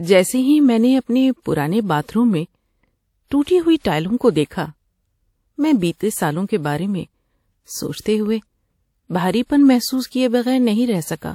جیسے ہی میں نے اپنے پرانے باتھ روم میں ٹوٹی ہوئی ٹائلوں کو دیکھا، میں بتیے سالوں کے بارے میں سوچتے ہوئے، بھاری پن محسوس کیے بغیر نہیں رہ سکا۔